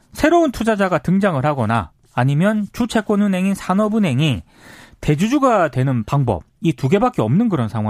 새로운 투자자가 등장을 하거나 아니면 주채권은행인 산업은행이 대주주가 되는 방법 이 두 개밖에 없는 그런